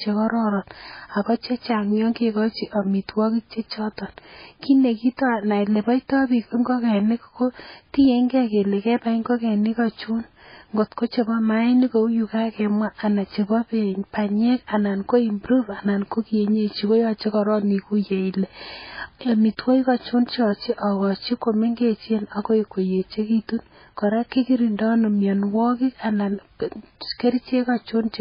che kororon. ako chechang yon kekochi amitwagik che choton. Kit ana kito oleboiton biik ngokenik ko tiengei kele kebai ngokaik aichon. Ngotko mchebo maainik kou yu kakemwa ana chebo panyek anan ko improved ana ko kienyej. Ko yochei iguiye ile amitwagik aichon che yochei agochi kongete komengech akoi koyekitu. kora kikirindoi ano mianwagik anan kerichek aichon